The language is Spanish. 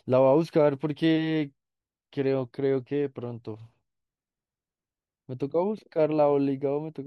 La voy a buscar porque Creo, creo que de pronto. Me toca buscarla, obligado me toca